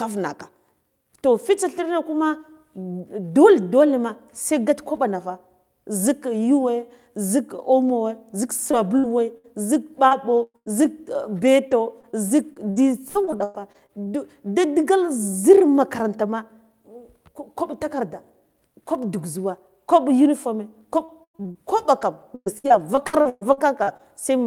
kafna toh fitha thina kuma dole dolena se gat kwaɓa na fa zik yuwe zik omowe zik sabulu we zik mbabo zik beto zik jzitsa wuɗa fa ndunda digal zir makaranta ma kwib takarda kwab dig zuwa kwab uniforme kwab kwiɓe kam gaskiya vakara vukaka seman